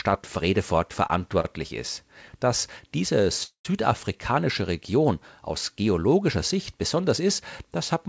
Stadt Fredefort verantwortlich ist. Dass diese südafrikanische Region aus geologischer Sicht besonders ist, das hat